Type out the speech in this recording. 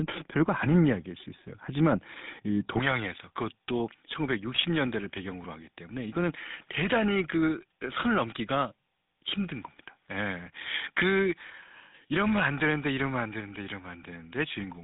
별거 아닌 이야기일 수 있어요. 하지만 이 동양에서 그것도 1960년대를 배경으로 하기 때문에 이거는 대단히 그 선을 넘기가 힘든 겁니다. 예. 그 이러면 안 되는데 이러면 안 되는데 이러면 안 되는데 주인공은